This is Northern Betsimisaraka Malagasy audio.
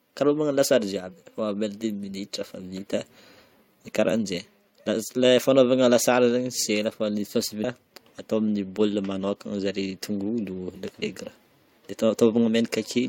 karaha magnano lasary jiaby io fa avela dimy minitra d'efa vita de karahanje le fagnanovana lasary zegny tsy ela fa le sôsy ato amin'ny baolina manokagna zany tognolo de vinaigre atôvana menaka kely